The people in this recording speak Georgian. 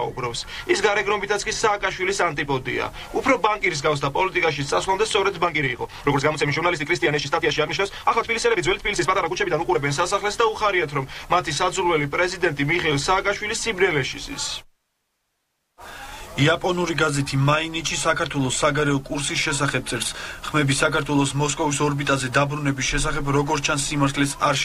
საუბრობს. ის გარეგნობითაც კი სააკაშვილის ანტიპოდია. უფრო ბანკირის გავსთა პოლიტიკაში წასვლამდე სწორედ ბანკირი იყო. როგორც გამოცემის ჟურნალისტი კრისტიან ეში სტატიაში აღნიშნავს, ახლა თბილისელები ძველი თბილისის პატარა ქუჩებიდან უყურებენ სასახლეს და უხარიათ, რომ მათი საძულველი პრეზიდენტი მიხეილ სააკაშვილი სიბრელეშიც ის. იაპონური გაზეთი მაინიჩი საქართველოს საგარეო კურსის შესახებ წერს ხმები საქართველოს მოსკოვის ორბიტაზე დაბრუნების შესახებ როგორც ჩანს სიმართლეს არ